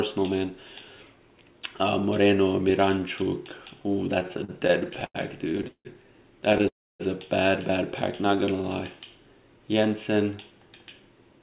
man. Uh, Moreno, Miranchuk. Ooh, that's a dead pack, dude. That is a bad, bad pack, not gonna lie. Jensen,